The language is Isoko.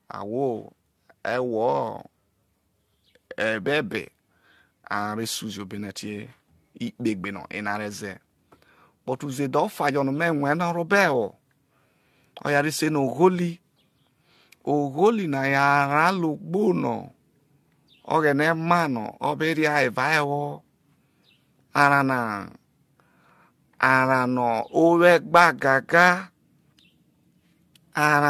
ahwo e̠who e̠be̠be are̠ su zio abone̠ ti kpe gbe eno̠ a re̠ize̠ but uzedhe o̠fa no̠ me̠ rue̠ no̠ o rro̠ obo̠ e̠wo̠ oye a re se no ogholi ogholina yo arao logbo no oghene mano o̠ be ria evao e̠wo̠ arao nana arao no̠ o wo egba gaga ara